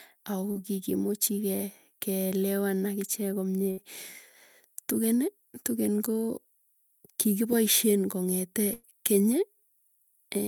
ako kikimuchi ke kelewan akichek komie. Tugeni tugen koo, kikipoisyen kong'etee kenyi